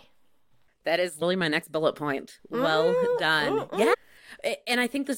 That is literally my next bullet point. Well mm, done. Mm, And I think this